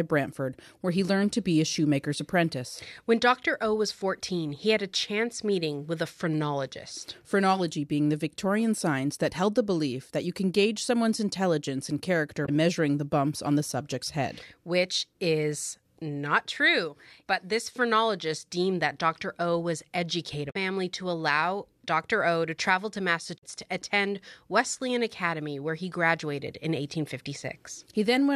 Brantford, where he learned to be a shoemaker's apprentice. When Dr. O was 14, he had a chance meeting with a phrenologist. Phrenology being the Victorian science that held the belief that you can gauge someone's intelligence and character measuring the bumps on the subject's head, which is not true. But this phrenologist deemed that Dr. O was educatable. family to allow Dr. O to travel to Massachusetts to attend Wesleyan Academy, where he graduated in 1856. He then went